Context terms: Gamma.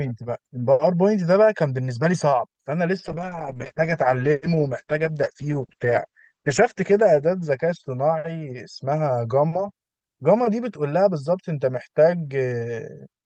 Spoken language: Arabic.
بقى الباوربوينت ده بقى كان بالنسبه لي صعب فانا لسه بقى محتاج اتعلمه ومحتاج ابدا فيه وبتاع اكتشفت كده اداه ذكاء اصطناعي اسمها جاما جاما دي بتقول لها بالظبط انت محتاج آه،